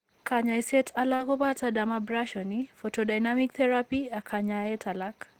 Kanyaayset alak koboto dermabrasion, photodynamic therapy, ak kanyaayet alak.